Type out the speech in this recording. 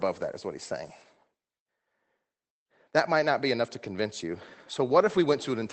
above that, is what he's saying. That might not be enough to convince you. So, what if we went to an